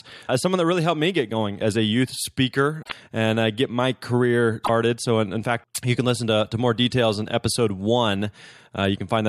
as uh, someone that really helped me get going as a youth speaker and uh, get my career started. So, in, in, fact, you can listen to, to more details in episode one. Uh, you can find